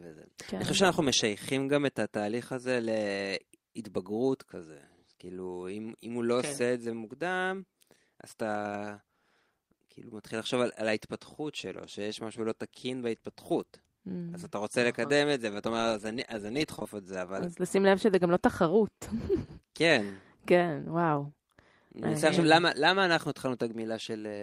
וזה. כן. אני חושב שאנחנו משייכים גם את התהליך הזה להתבגרות כזה. כאילו, אם, אם הוא לא כן. עושה את זה מוקדם, אז אתה כאילו מתחיל לחשוב על, על ההתפתחות שלו, שיש משהו לא תקין בהתפתחות. Mm. אז אתה רוצה נכון. לקדם את זה, ואתה אומר, אז אני, אז אני אדחוף את זה, אבל... אז לשים לב שזה גם לא תחרות. כן. כן, וואו. אני רוצה עכשיו, למה, למה אנחנו התחלנו את הגמילה של